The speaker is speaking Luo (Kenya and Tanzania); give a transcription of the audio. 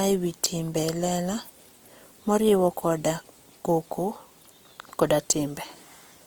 e wi timbe e lela, moriwo koda koko koda timbe.